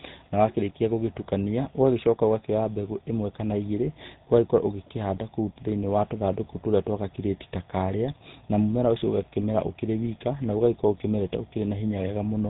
Na wakĩrĩkia gũgĩtukania, ũgacoka ũgakĩoya mbegũ ĩmwe kana igĩrĩ ugagĩkorwo ũkĩhanda thĩinĩ wa tũthandũkũ tũu twa gakirĩtí ta karĩa, na mũmera ũcio ũgakĩmera ũkĩrĩ wika. Na ũgakorwo ũkĩmerete wĩna hinya wega mũno.